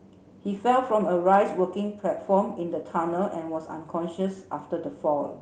he fell from a raise working platform in the tunnel and was unconscious after the fall